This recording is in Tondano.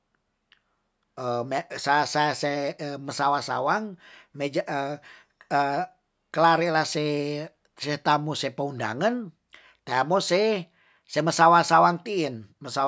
sa sa se sawa sawang meja kelare lase se tamu se po undangan, teamo se me sawa sawang tin, no sawa